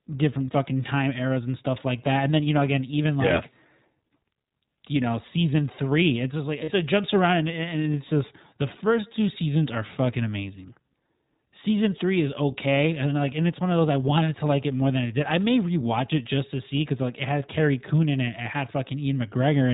Different fucking time eras and stuff like that, and then you know again, even like yeah you know season three. It's just like it's, a jumps around and, and it's just the first two seasons are fucking amazing. Season three is okay, and like and it's one of those I wanted to like it more than I did. I may rewatch it just to see because like it had Carrie Coon in it, it had fucking Ewan McGregor